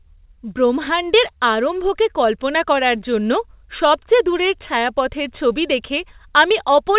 ব্রহ্মাণ্ডের আরম্ভকে কল্পনা করার জন্য সবচেয়ে দূরের ছায়াপথের ছবি দেখে আমি